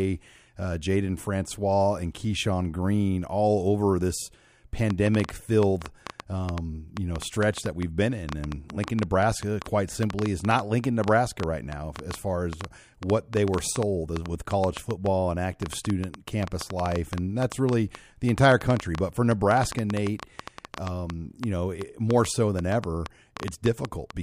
uh, Jaden Francois, and Keyshawn Greene, all over this pandemic filled um, you know, stretch that we've been in. And Lincoln, Nebraska, quite simply, is not Lincoln, Nebraska right now as far as what they were sold as with college football and active student campus life. And that's really the entire country. But for Nebraska, Nate, um, you know, it, more so than ever, it's difficult